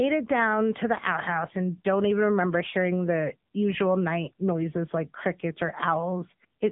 it down to the outhouse and don't even remember hearing the usual night noises like crickets or owls. It